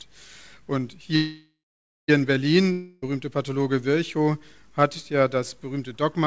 Und hier in Berlin, berühmte Pathologe Virchow hat ja das berühmte Dogma geprägt,